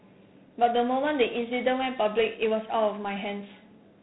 but the moment the incident went public it was out of my hands